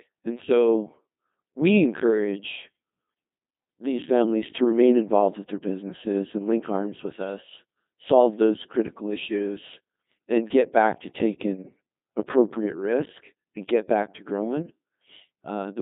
And so we encourage these families to remain involved with their businesses and link arms with us, solve those critical issues, and get back to taking appropriate risk and get back to growing uh, the